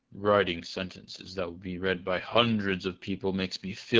Writing sentences that will be read by hundreds of people makes me feel